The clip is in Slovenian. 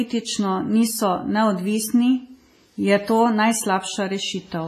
politično niso neodvisni, je to najslabša rešitev.